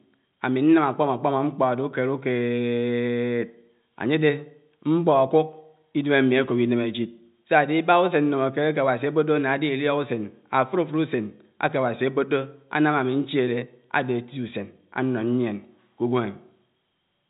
áminám ákpámọ kpámọ mkọd ùkéd ùkéd, ányédé mbọ ákọk, idém ámi ákòp inéméchid siádé ibáhá ùsén nnòmòkiét ákwási ábòdò nnéde ihọk ùsen. Áfufùd ùsén ákwási ábòdò ánám ámi nchiéré ádé étisén ánnọnyién kgwém.